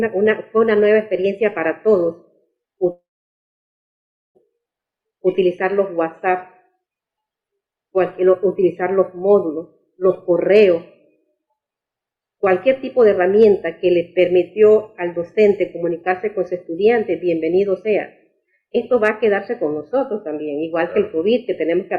una, una nueva experiencia para todos, utilizar los WhatsApp, utilizar los módulos, los correos, cualquier tipo de herramienta que le permitió al docente comunicarse con su estudiante, bienvenido sea. Esto va a quedarse con nosotros también, igual que el COVID, que tenemos que